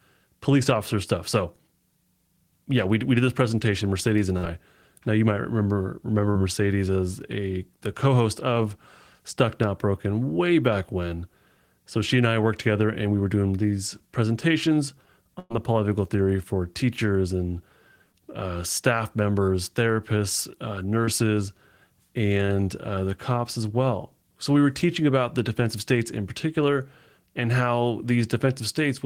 police officer stuff. So, yeah, we, we did this presentation, Mercedes and I. Now you might remember remember Mercedes as a the co-host of Stuck Not Broken way back when. So she and I worked together and we were doing these presentations on the polyvagal theory for teachers and uh, staff members, therapists, uh, nurses, and uh, the cops as well. So we were teaching about the defensive states in particular and how these defensive states,